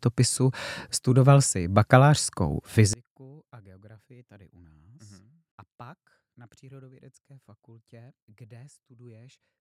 životopisu, studoval si bakalářskou fyziku a geografii tady u nás. Mm. A pak na Přírodovědecké fakultě, kde studuješ